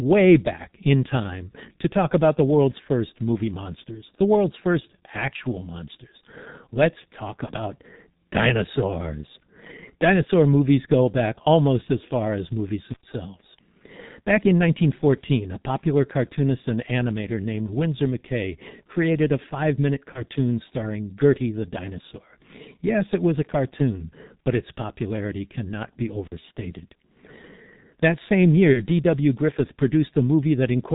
way back in time, to talk about the world's first movie monsters, the world's first actual monsters. Let's talk about dinosaurs. Dinosaur movies go back almost as far as movies themselves. Back in 1914, a popular cartoonist and animator named Winsor McCay created a five minute cartoon starring Gertie the dinosaur. Yes, it was a cartoon, but its popularity cannot be overstated. That same year, D.W. Griffith produced a movie that